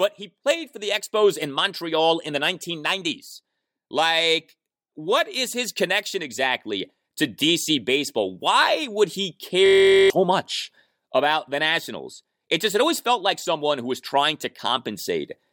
but he played for the Expos in Montreal in the 1990s. Like, what is his connection exactly to DC baseball? Why would he care so much about the Nationals? It just, it always felt like someone who was trying to compensate